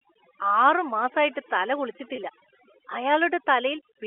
ആറുമാസായിട്ട് തല കുളിച്ചിട്ടില്ല. അയാളുടെ തലയിൽ